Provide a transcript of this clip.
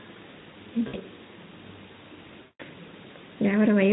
it did ya what about you